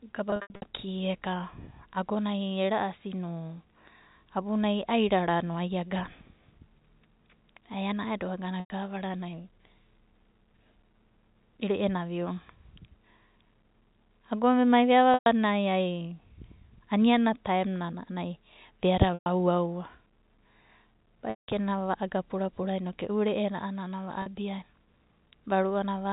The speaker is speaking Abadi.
ki eka agona ai era'asino, abuna ai e'airara no ai agana. Ai ana'edo agana gavaranai re'ena aviuna. Agona vemai veava vanai aniani na taemnanai a'ana ai veada vauaua baekena vava aga purapurana inoku e'u re'ena a'ana va'abia inoku varu'ana